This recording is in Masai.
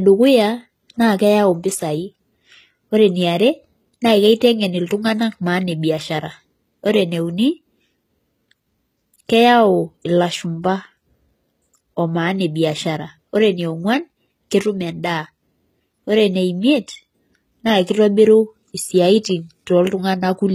enedukuya keyaau mpisai, maana ee biashara, keyau ilashumba ooo biashara, ketum endaa naa kitobiru isiatin too ltunganak